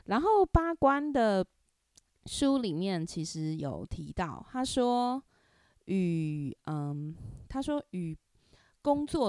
然后八关的。书里面其实有提到，他说与嗯，他说与工作